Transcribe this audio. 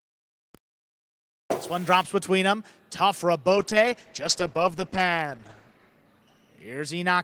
This one drops between them. Tough rebote just above the pad. Here's Inaki,